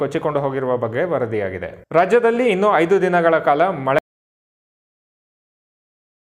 ಕೊಚ್ಚಿಕೊಂಡು ಹೋಗಿರುವ ಬಗ್ಗೆ ವರದಿಯಾಗಿದೆ ರಾಜ್ಯದಲ್ಲಿ ಇನ್ನೂ ಐದು ದಿನಗಳ ಕಾಲ ಮಳೆ